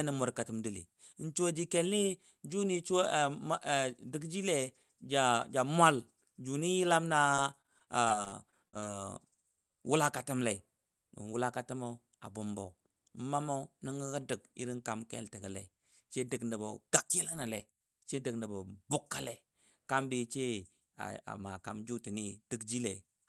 nə murkatəm Duli, Nsuwaji KELnt suwa dəgjiLe ja- ja mwal juni yɨLam na- wuLakatəm Lei WuLaKatəm mo a bumbo, mammo nəngə gə dəg kaam keLɨəgəLei. dəgnəbo ga kɨ Lana Le dəg nə bo bugka Le Kaanibi a makam Jutəni dəgji Le